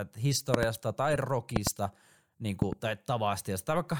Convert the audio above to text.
historiasta tai rockista niin kuin, tai Tavastiasta tai vaikka